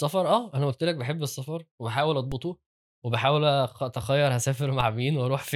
السفر اه انا قلت لك بحب السفر وبحاول اضبطه وبحاول اتخير هسافر مع مين واروح